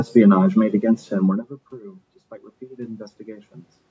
espionage made against him were never proved despite repeated investigations.